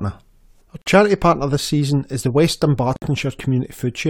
Our charity partner this season is the West Dunbartonshire Community Food Share.